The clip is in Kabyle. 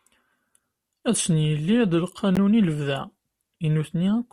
Ad sen-yili d lqanun i lebda i nutni akked